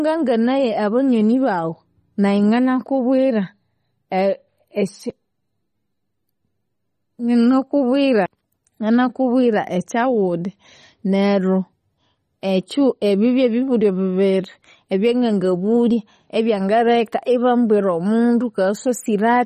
ghunganganeye abanyoni baghu, nayi nganakubwira e- esya nganakubwira nganakubwira ekyaghuli. Neryo ebyu byebulyo bibiri ebyangangabulya ebyangaleka ibambwira omundu ngasosire